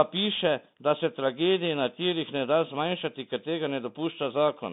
Zapiše, da se tragedij na tirih ne da zmanjšati, ker tega ne dopušča zakon.